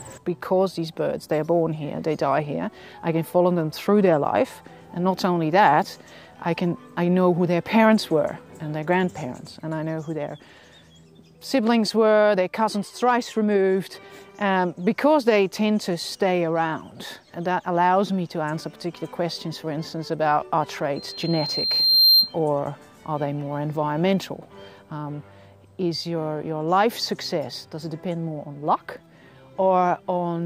Because these birds, they're born here, they die here, I can follow them through their life. And not only that, I, can, I know who their parents were and their grandparents, and I know who their siblings were, their cousins thrice removed, um, because they tend to stay around. And that allows me to answer particular questions, for instance, about are traits genetic or are they more environmental? Um, is your, your life success, does it depend more on luck or on